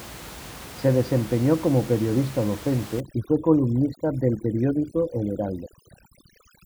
Se desempeñó como periodista docente y fue columnista del periódico El Heraldo.